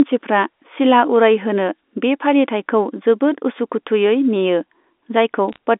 मानसिफ्रा सिला उरायहोनो बे फालिथायखौ जोबोद उसुखुथुयै नेयो, जायखौ